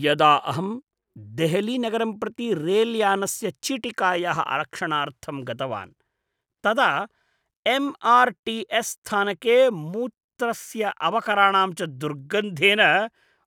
यदा अहं देहलीनगरं प्रति रेलयानस्य चीटिकायाः आरक्षणार्थं गतवान् तदा एम्. आर्. टि. एस्. स्थानके मूत्रस्य अवकराणां च दुर्गन्धेन